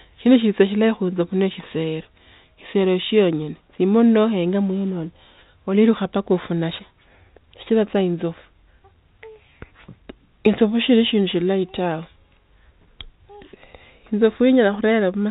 shindu sili tsa shilahi khu insofu ne shisero. Tsimani noenga muene umo, ulahilukoha mpaka ofunashi shikila tsa insofu Insofu shili sindi shilahi tawi. Inzo fwi nya khurela